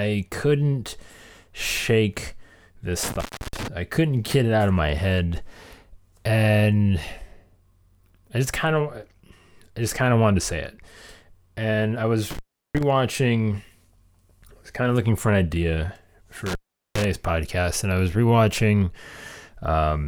I couldn't shake this I couldn't get it out of my head. And I just kind of I just kind of wanted to say it. And I was rewatching I was kind of looking for an idea for today's podcast and I was rewatching um